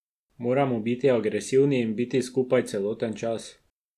Moramo biti agresivni in biti skupaj celoten čas.